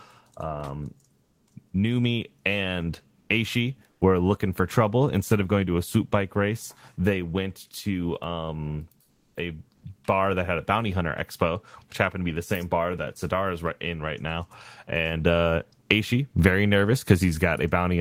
Um, Numi and Aishi were looking for trouble. Instead of going to a suit bike race, they went to um, a bar that had a bounty hunter expo, which happened to be the same bar that Sadar is in right now. And uh, Aishi, very nervous because he's got a bounty